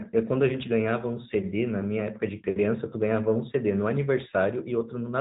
eu- quando a gente ganhava um CD, na minha época de criança, tu ganhava um CD no aniversário e outro no